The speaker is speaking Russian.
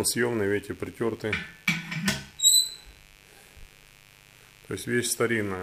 вот съемный, видите, притертый. То есть вещь старинная.